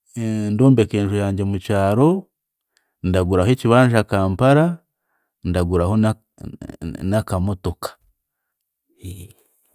Ndombeka enju yangye mukyaro, ndaguraho ekibanja Kampala, ndaguraho na n'akamotoka ee.